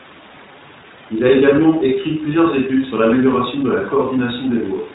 Il a également écrit plusieurs autres études sur l'amélioration de la coordination des doigts.